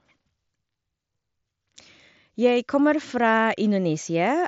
Jeg kommer fra Indonesia.